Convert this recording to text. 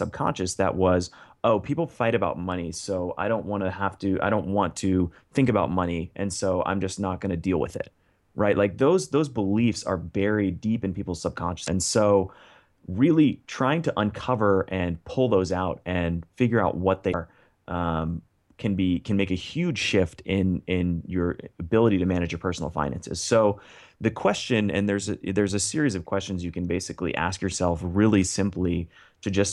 subconscious that was, oh, people fight about money, so I don't want to have to, I don't want to think about money, and so I'm just not going to deal with it, right? Like those those beliefs are buried deep in people's subconsciouses, and so really trying to uncover and pull those out and figure out what they are um, can be can make a huge shift in in your ability to manage your personal finances. So the question and there's a, there's a series of questions you can basically ask yourself really simply to just